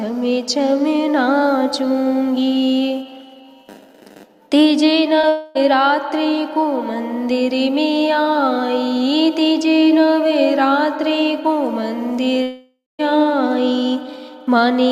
छम छम नाचूंगी तीजे नवरात्रि को मंदिर में आई तीजे नवरात्रि को मंदिर आई माँ